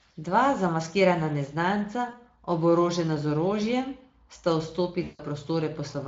Dva zamaskirana neznanca, oborožena z orožjem, sta vstopila v prostore